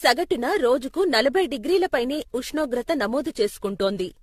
సగటున రోజుకు నలభై డిగ్రీల పైనే ఉష్ణోగ్రత నమోదు చేసుకుంటోంది.